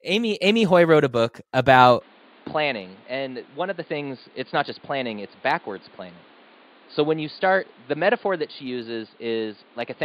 Amy Amy Hoy wrote a book about planning. And one of the things, it's not just planning, it's backwards planning. So when you start, the metaphor that she uses is like a